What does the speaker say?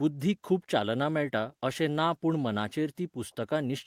बुध्दीक खूब चालना मेळटा अशें ना पूण मनाचेर तीं पुस्तकां निश्चीत